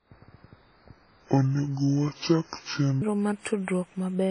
onego wachak chenro mar tudruok maber